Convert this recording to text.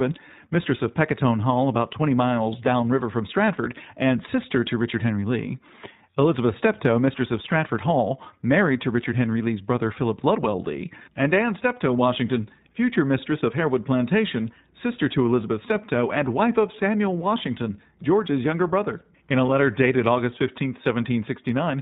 mistress of Peckatone Hall, about 20 miles downriver from Stratford, and sister to Richard Henry Lee. Elizabeth Steptoe, mistress of Stratford Hall, married to Richard Henry Lee's brother Philip Ludwell Lee, and Anne Steptoe Washington, future mistress of Harewood Plantation, sister to Elizabeth Steptoe, and wife of Samuel Washington, George's younger brother. In a letter dated August 15, 1769,